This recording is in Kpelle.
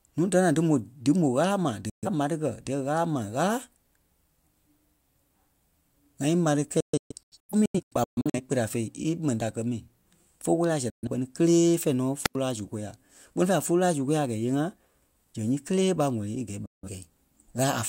nuui da ní ŋai dí mó- dí mó Ɣâla mai dí m̀are kɛ́ díyɛɛ Ɣâla mai, Ɣâla, ŋa ímare kɛ̂i kpɔ́ mi kpaa máŋ ŋa íkpela féi ímɛni da kɛ́ mi, fó wɛ́li a sɛŋ kpɛni kélee fɛ̂ɛ nɔ́ fúlu-laa su kôya kpɛ́ni fêi la fulu-laa su kóyaa a kɛ̀ íyee-ŋa zɛŋ nyii kélee ɓa ŋwɛ̀li í gɛ́i ɓa gɛ̂i. Ɣâla a